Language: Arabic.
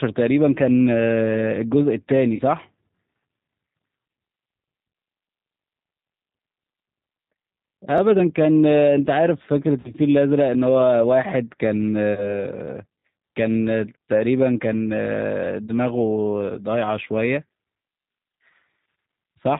تقريبا كان آه، الجزء الثاني صح ابدا كان آه، انت عارف فكرة الفيل الازرق ان هو واحد كان آه، كان آه، تقريبا كان آه، دماغه ضايعة شوية صح